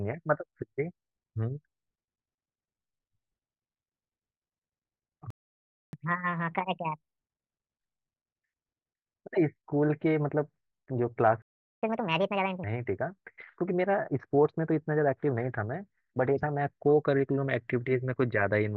नहीं है मतलब फिर भी हम्म हाँ हाँ हाँ करेक्ट यार पता है, स्कूल के मतलब जो क्लासेस में तो मैं भी इतना ज़्यादा नहीं टिका क्योंकि मेरा स्पोर्ट्स में तो इतना ज़्यादा एक्टिव नहीं था मैं बट ये था मैं को करिकुलम एक्टिविटीज़ में कुछ ज़्यादा